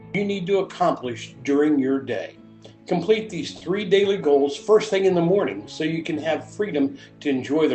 you need to accomplish during your day. Complete these three daily goals first thing in the morning so you can have freedom to enjoy the